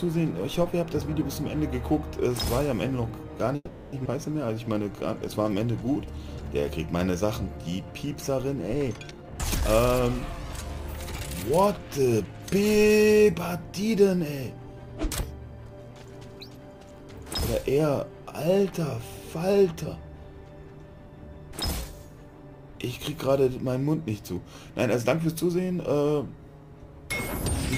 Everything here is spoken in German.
Zusehen. Ich hoffe, ihr habt das Video bis zum Ende geguckt. Es war ja am Ende noch gar nicht scheiße mehr. Also ich meine, es war am Ende gut. Der kriegt meine Sachen. Die Piepserin, ey. Ähm... What the Beep hat die denn, ey? Oder eher, alter Falter. Ich krieg gerade meinen Mund nicht zu. Nein, also danke fürs Zusehen. Äh, wie